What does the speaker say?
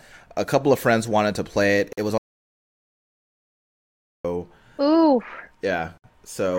a couple of friends wanted to play it. It was on So. Ooh. Yeah. So.